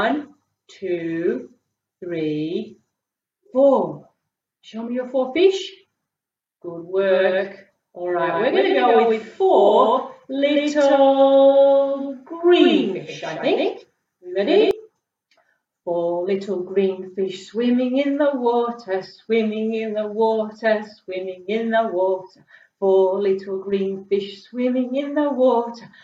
two, three, four. Show me your four fish. Good work. All right, we're going to go with four little green fish, I think. Ready? Four little green fish swimming in the water, swimming in the water, swimming in the water. Four little green fish swimming in the water.